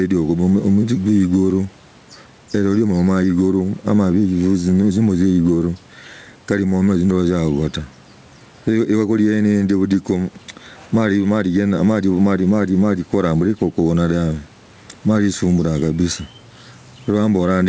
omunzu gwa igulu ama ama igulu ame ebusimu bwa igulu iwa khulwo eliene ilyo obutukhu mali kola mbule kuguna dawe, maisumburaa kabisa khulwa mbola